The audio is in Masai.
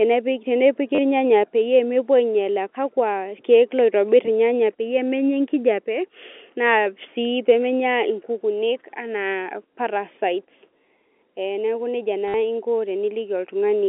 tenepiki ilnyanya peyie mepuo aingiala, kakua keeku loingiel irnyanya peyie menya enkijipa naa kakua sii, pee menya nkukunik anaa parasites